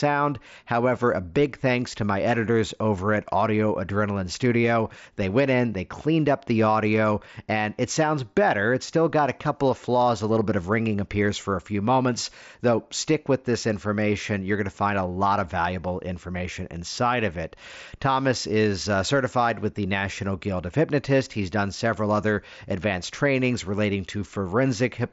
sound. However, a big thanks to my editors over at Audio Adrenaline Studio. They went in, they cleaned up the audio, and it sounds better. It's still got a couple of flaws, a little bit of ringing appears for a few moments, though, stick with this information. You're going to find a lot of valuable information inside of it. Thomas is uh, certified with the National Guild of Hypnotists. He's done several other advanced trainings relating to forensic forensic